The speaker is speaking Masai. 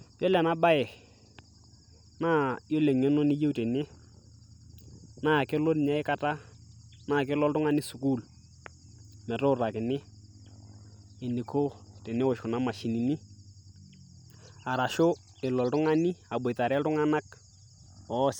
yiolo ena baye naa yiolo eng'eno niyieu tene naa kelo ninye aikata naa kelo oltung'ani sukul metutakini eniko tenewosh kuna mashinini arashu elo oltung'ani aboitare iltung'anak oosita